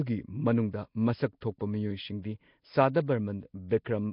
ꯑꯗꯨꯒꯤ ꯃꯅꯨꯡꯗ ꯃꯁꯛ ꯊꯣꯛꯄ ꯃꯤꯑꯣꯏꯁꯤꯡꯗꯤ ꯁꯥꯗꯚꯔꯃꯟ ꯕꯤꯀ꯭ꯔꯝ